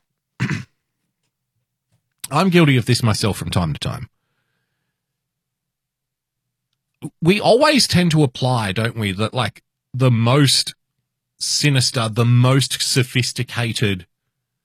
I'm guilty of this myself from time to time. We always tend to apply, don't we, that like the most sinister, the most sophisticated,